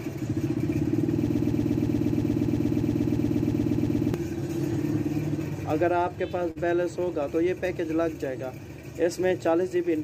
अगर आपके पास बैलेंस होगा तो ये पैकेज लग जाएगा इसमें चालीस जी